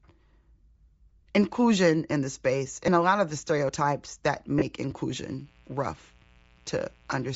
inclusion in the space and a lot of the stereotypes that make inclusion rough to understand